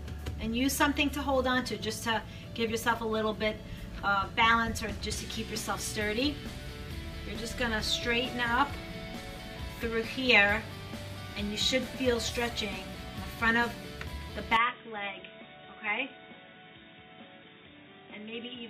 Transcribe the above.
and use something to hold on to, just to give yourself a little bit uh, balance or just to keep yourself sturdy. You're just gonna straighten up through here and you should feel stretching in the front of the back leg, okay? And maybe